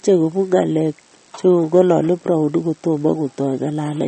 kobun ngalek chebigongalali Brown kotomo kotoi ngalalenyi